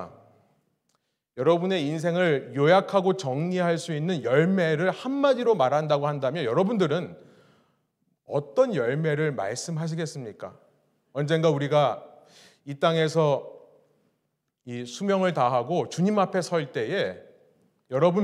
여러분의 인생을 요약하고 정리할 수 있는 열매를 한마디로 말한다고 한다면 여러분들은 어떤 열매를 말씀하시겠습니까? 언젠가 우리가 이 땅에서 이 수명을 다하고 주님 앞에 설 때에 여러분